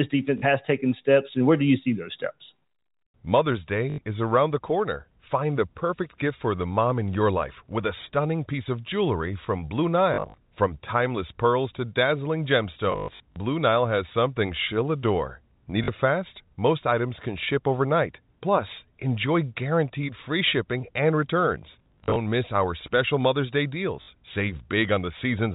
this defense has taken steps, and where do you see those steps? Mother's Day is around the corner. Find the perfect gift for the mom in your life with a stunning piece of jewelry from Blue Nile. From timeless pearls to dazzling gemstones, Blue Nile has something she'll adore. Need it fast? Most items can ship overnight. Plus, enjoy guaranteed free shipping and returns. Don't miss our special Mother's Day deals. Save big on the season's